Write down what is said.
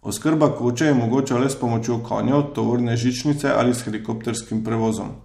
Oskrba koče je mogoča le s pomočjo konjev, tovorne žičnice ali s helikopterskim prevozom.